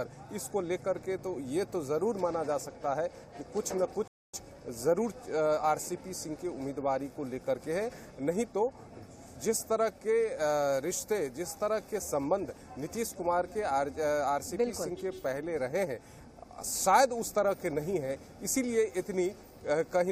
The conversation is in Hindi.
इसको लेकर के तो ये तो ज़रूर माना जा सकता है कि कुछ न कुछ ज़रूर आरसीपी सिंह की उम्मीदवारी को लेकर के है नहीं तो जिस तरह के रिश्ते जिस तरह के संबंध नीतीश कुमार के आर आरसीपी सिंह के पहले रहे हैं शायद उस तरह के नहीं हैं इसीलिए इतनी कहीं